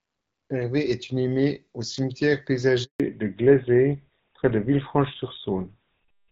Hervé est inhumé au cimetière paysager de Gleizé près de Villefranche-sur-Saône.